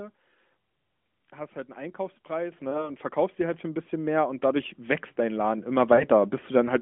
hast halt einen Einkaufspreis ne, und verkaufst die halt für ein bisschen mehr und dadurch wächst dein Laden immer weiter, bis du dann halt